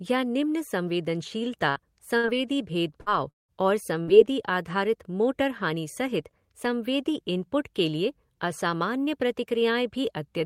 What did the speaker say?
या निम्न संवेदनशीलता, संवेदी भेदभाव और संवेदी आधारित मोटर हानि सहित संवेदी इनपुट के लिए असामान्य प्रतिक्रियाएँ भी अत्यधिक